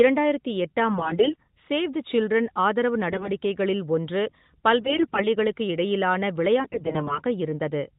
இரண்டாயிரத்து எட்டாம் ஆண்டில், சேவ் தி சில்ட்ரன் ஆதரவு நடவடிக்கைகளில் ஒன்று பல்வேறு பள்ளிகளுக்கு இடையிலான விளையாட்டு தினமாக இருந்தது.